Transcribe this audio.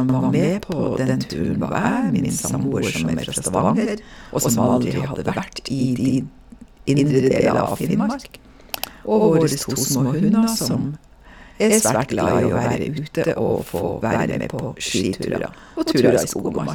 var med på den turen var jeg, min samboer som er fra Stavanger, og som aldri hadde vært i de indre deler av Finnmark, og våre to små hunder, som er svært glad i være ute og få være med på skiturer og turer i skog og mark.